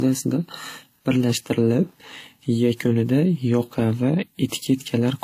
mashinasida birlashtirilib, yakunida yoqa va etiketkalar